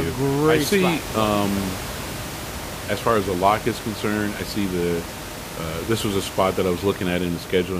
do. great I see, um, as far as the lock is concerned, I see the uh, this was a spot that I was looking at in the schedule